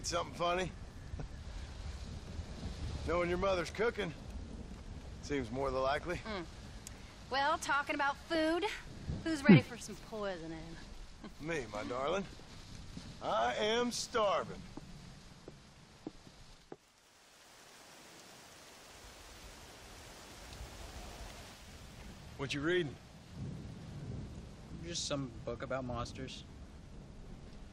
something funny. Knowing your mother's cooking, Seems more than likely. Mm. Well, talking about food, who's ready for some poisoning? Me, my darling. I am starving. What you reading? Just some book about monsters.